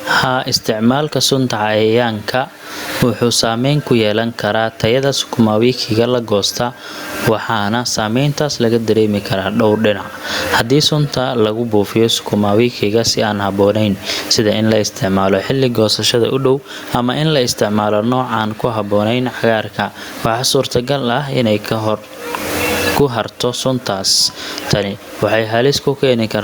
Haa, isticmaalka sunta cayayaanka wuxuu saameyn ku yeelan karaa tayada sukumowikiga la goosta, waxaana saameyntaas laga dareemi karaa dhowr dhinac: Haddii sunta lagu buufiyo sukumowikiga si aan habboonayn – sida in la isticmaalo xilli goosashada u dhow ama in la isticmaalo nooc aan ku habboonayn cagaarka – waxaa suurtagal ah inay ku harto suntaas . Tani waxay halis ku keeni